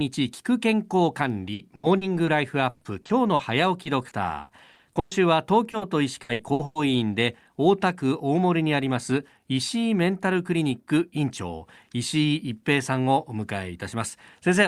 日聞く健康管理、モーニングライフアップ、今日の早起きドクター。今週は東京都医師会広報委員で、大田区大森にあります、石井メンタルクリニック院長、石井一平さんをお迎えいたします。先生、